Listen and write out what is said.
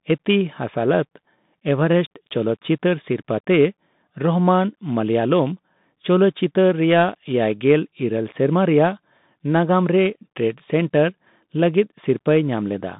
ᱮᱛᱤᱥᱟᱞᱟᱛ ᱮᱵᱷᱟᱨᱮᱥᱴ ᱪᱚᱞᱚᱛ ᱪᱤᱛᱟᱹᱨ ᱥᱤᱨᱯᱟᱹ ᱛᱮ ᱨᱚᱦᱢᱟᱱ ᱢᱟᱞᱟᱭᱟᱞᱟᱢ ᱪᱚᱞᱚᱛ ᱪᱤᱛᱟᱹᱨ ᱨᱮᱭᱟᱜ ᱮᱭᱟᱭᱜᱮᱞ ᱤᱨᱟᱹᱞ ᱥᱮᱨᱢᱟ ᱨᱮᱭᱟᱜ ᱱᱟᱜᱟᱢᱨᱮ ᱴᱨᱮᱱᱰᱥᱮᱴᱟᱨ ᱞᱟᱹᱜᱤᱫ ᱥᱤᱨᱯᱟᱹᱭ ᱧᱟᱢᱞᱮᱫᱟ ᱾